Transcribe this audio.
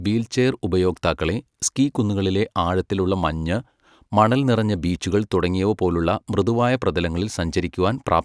wheelchair ഉപയോക്താക്കളെ ski കുന്നുകളിലെ ആഴത്തിലുള്ള മഞ്ഞ്, മണൽ നിറഞ്ഞ ബീച്ചുകൾ തുടങ്ങിയവ പോലുള്ള മൃദുവായ പ്രതലങ്ങളിൽ സഞ്ചരിക്കാൻ